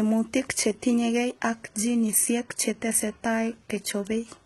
Kaimutik chetinyegei ak jinisiek chetesetai kechopei